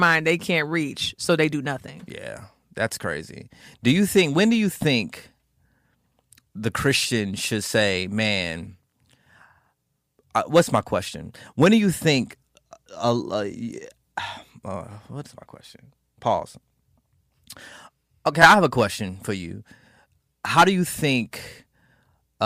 mind they can't reach, so they do nothing. Yeah, that's crazy. Do you think? When do you think the Christian should say, "Man, uh, what's my question? When do you think?" Uh uh, uh, uh, what's my question? Pause. Okay, I have a question for you. How do you think?